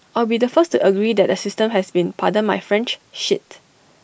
I'll be the first to agree that the system has been pardon my French shit